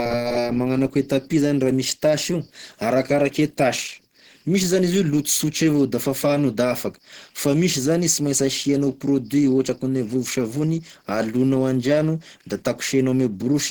Magnano akoa e tapis zany raha misy tasy io, arakaraky e tasy, misy zany izy io loto tsotry avao da fafanao da afaky, fa misy zany sy mainsy asianao produit ohatry akô gne vovotsavony alonao andrano da takosehanao ame borosy